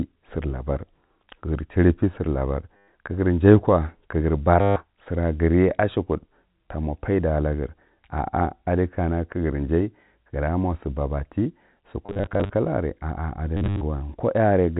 sirlabo kagir jayko kagir bara sira girya asheghut ta mi faida lagirr a a adi kana gatajay gramo sikuɗh kakal are a a adi negewa, ko pye a are you